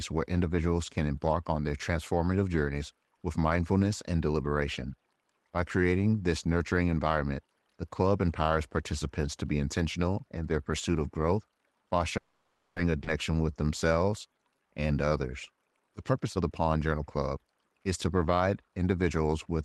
where individuals can embark on their transformative journeys with mindfulness and deliberation. By creating this nurturing environment, the club empowers participants to be intentional in their pursuit of growth, fostering a deeper connection with themselves and others. The purpose of the Pond Journal Club is to provide individuals with